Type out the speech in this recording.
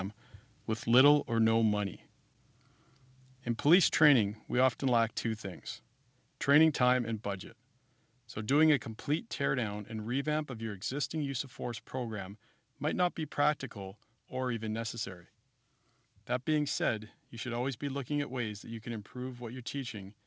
with little or no money. In police training, we often lack two things training time and budget. So, doing a complete teardown and revamp of your existing use of force program might not be practical or even necessary. That being said, you should always be looking at ways that you can improve what you're teaching